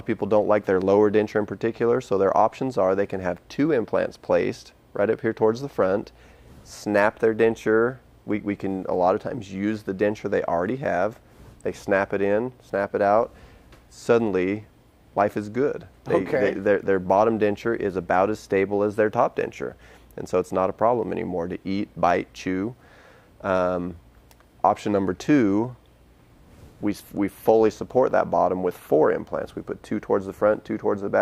of people don't like their lower denture in particular, so their options are they can have two implants placed right up here towards the front, snap their denture. We, we can a lot of times use the denture they already have. They snap it in, snap it out. Suddenly, life is good. They, okay. They, their, their bottom denture is about as stable as their top denture. And so it's not a problem anymore to eat, bite, chew. Um, option number two we, we fully support that bottom with four implants. We put two towards the front, two towards the